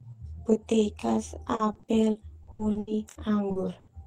Putekas, apel, huni, anggur.